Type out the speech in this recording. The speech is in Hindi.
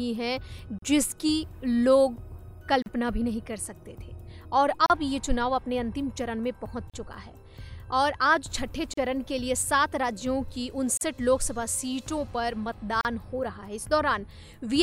हैं जिसकी लोग कल्पना भी नहीं कर सकते थे और अब ये चुनाव अपने अंतिम चरण में पहुंच चुका है और आज छठे चरण के लिए सात राज्यों की उनसठ लोकसभा सीटों पर मतदान हो रहा है इस दौरान